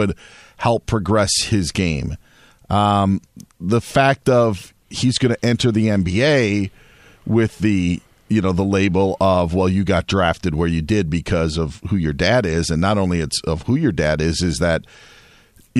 would help progress his game. Um, the fact of he's going to enter the NBA with the you know the label of well you got drafted where you did because of who your dad is and not only it's of who your dad is is that you